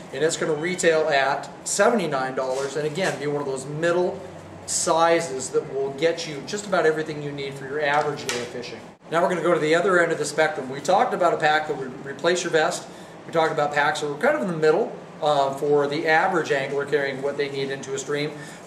And it's going to retail at $79 and again, be one of those middle sizes that will get you just about everything you need for your average day of fishing. Now we're going to go to the other end of the spectrum. We talked about a pack that would replace your vest. We talked about packs that were kind of in the middle uh, for the average angler carrying what they need into a stream.